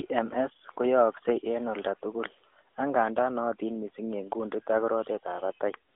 AVMS koyooksei en oldatugul, angandan nootin missing en kundit ak rotet ab batai